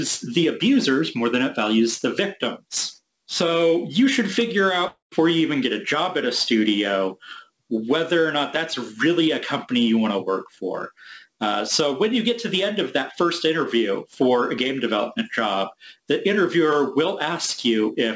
the abusers more than it values the victims. So you should figure out before you even get a job at a studio whether or not that's really a company you want to work for. Uh, so when you get to the end of that first interview for a game development job, the interviewer will ask you if